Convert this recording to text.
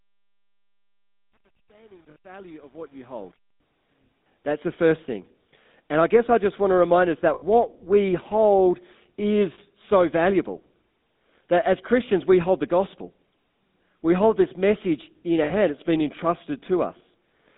matters is the understanding the value of what you hold. That's the first thing. And I guess I just want to remind us that what we hold is so valuable. That as Christians, we hold the gospel. We hold this message in our hand. It's been entrusted to us.